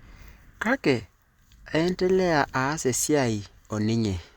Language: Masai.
Kake aendelea aas esiai oninye.